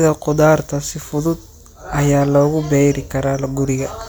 khudaarta si fudud ayaa loogu beeri karaa guriga.